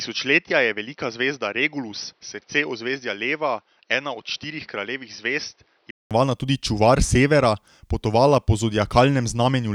Tisočletja je velika zvezda Regulus, srce ozvezdja Leva, ena od štirih kraljevih zvezd, imenovana tudi Čuvar severa, potovala po zodiakalnem znamenju